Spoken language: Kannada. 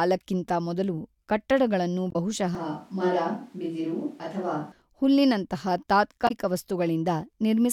ಕಾಲಕ್ಕಿಂತ ಮೊದಲು, ಕಟ್ಟಡಗಳನ್ನು ಬಹುಶಃ ಮರ, ಬಿದಿರು ಅಥವಾ ಹುಲ್ಲಿನಂತಹ ತಾತ್ಕಾಲಿಕ ವಸ್ತುಗಳಿಂದ